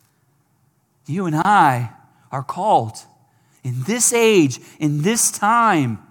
You and I are called in this age, in this time,